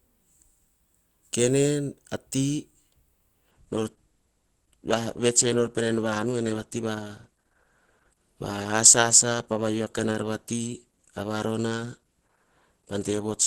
kene ati nor vets enor pene en vanu. Pah asasa pah vau ar vati arona padevuts